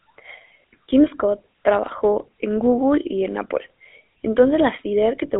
Kim Scott trabajó en Google y en Apple. Entonces las ideas que te